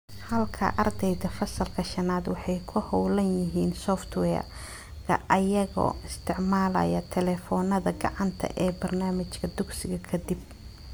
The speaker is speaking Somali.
Halkaa, ardayda Fasalka shanaad waxay ku hawlan yihiin software-ka iyagoo isticmaalaya taleefoonnada gacanta ee barnaamijka dugsiga ka dib.